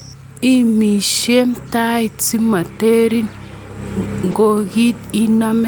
Imeisyi tait simotiren nkokiet inome.